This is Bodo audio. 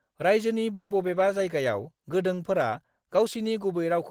रायजोनि बबेबा जायगायाव, गोंडोंफोरा गावसिनि गुबै रावखौ